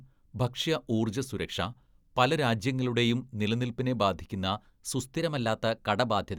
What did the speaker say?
ഭക്ഷ്യ ഊർജ സുരക്ഷ, പല രാജ്യങ്ങളുടെയും നിലനിൽപ്പിനെ ബാധിക്കുന്ന സുസ്ഥിരമല്ലാത്ത കടബാധ്യതകൾ,